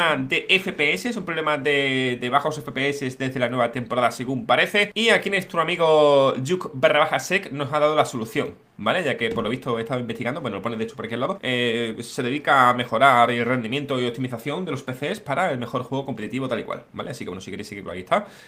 de FPS, un problema de, bajos FPS desde la nueva temporada según parece Y aquí nuestro amigo Juk barra baja nos ha dado la solución ¿vale? Ya que por lo visto he estado investigando, bueno, lo pones de hecho por aquí al lado, eh, se dedica a mejorar el rendimiento y optimización de los PCs para el mejor juego competitivo tal y cual, ¿vale? Así que bueno, si queréis seguirlo ahí está.